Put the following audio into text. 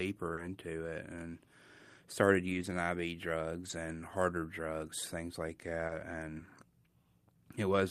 deeper into it and started using IV drugs and harder drugs, things like that. And it wasn't